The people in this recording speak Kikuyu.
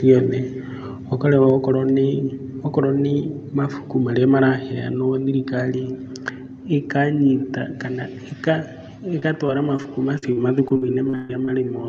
ciothe, ũkarora okorwo nĩ, okorwo nĩ mabuku maria maraheanwo thirikari ikanyita kana ĩka ĩgatwara mabuku macio mathukuru-inĩ marĩa marĩ